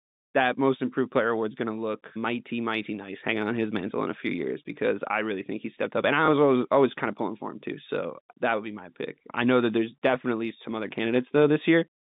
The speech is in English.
that most improved player award's going to look mighty, mighty nice hanging on his mantle in a few years because I really think he stepped up. And I was always, always kind of pulling for him too. So that would be my pick. I know that there's definitely some other candidates though this year.